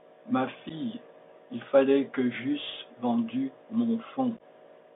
Ma fille, il fallait que j’eusse vendu mon fonds…